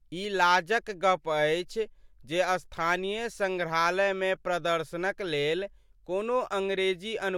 ई लाज क गप अछि जे स्थानीय संग्रहालयमे प्रदर्शनक लेल कोनो अंग्रेजी